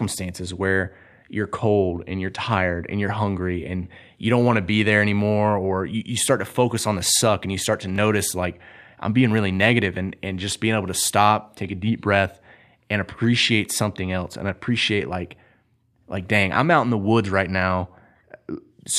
circumstances where you're cold and you're tired and you're hungry and you don't want to be there anymore or you, you start to focus on the suck and you start to notice like I'm being really negative and, and just being able to stop, take a deep breath and appreciate something else and appreciate like, like, dang, I'm out in the woods right now